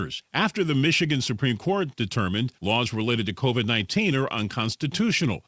after the Michigan Supreme Court determined laws related to COVID 19 are unconstitutional.